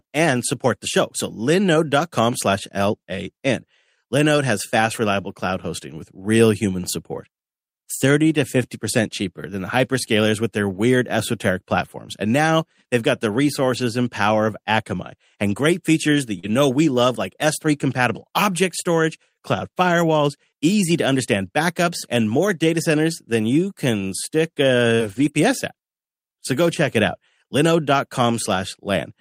and support the show. So linode.com slash L A N. Linode has fast, reliable cloud hosting with real human support. 30 to 50% cheaper than the hyperscalers with their weird esoteric platforms. And now they've got the resources and power of Akamai and great features that you know we love like S3 compatible object storage, cloud firewalls, easy to understand backups, and more data centers than you can stick a VPS at. So go check it out. Linode.com slash LAN.